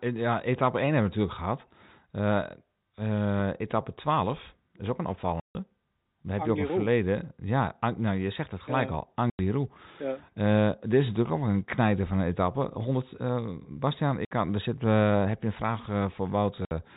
ja etappe 1 hebben we natuurlijk gehad. Eh, eh, etappe 12 is ook een opvallende. Daar heb je ook een verleden. Ja, nou, je zegt het gelijk al. Angliru. Ja. Eh, dit is natuurlijk ook een knijter van een etappe. 100, Bastiaan, ik kan, zit, heb je een vraag voor Wout